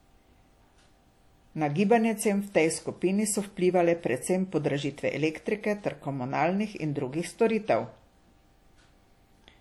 Na gibanje cen v tej skupini so vplivale predvsem podražitve elektrike ter komunalnih in drugih storitev.